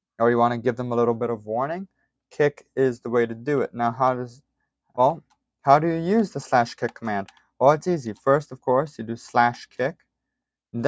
or you want to give them a little bit of warning, kick is the way to do it. Now how does well, how do you use the slash kick command? Well, it's easy. First, of course, you do slash kick.